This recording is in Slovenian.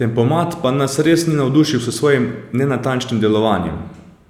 Tempomat pa nas res ni navdušil s svojim nenatančnim delovanjem.